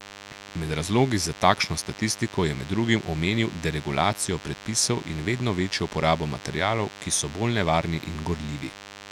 Med razlogi za takšno statistiko je med drugim omenil deregulacijo predpisov in vedno večjo uporabo materialov, ki so bolj nevarni in gorljivi.